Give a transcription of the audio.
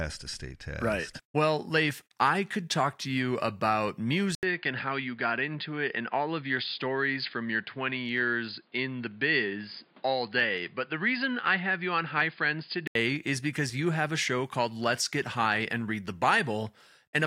a state test. Right. Well, Leif, I could talk to you about music and how you got into it and all of your stories from your 20 years in the biz all day. But the reason I have you on High Friends today is because you have a show called Let's Get High and Read the Bible. And